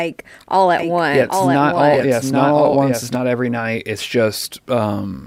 like all at once yeah it's not all yeah not all at once it's not every night it's just um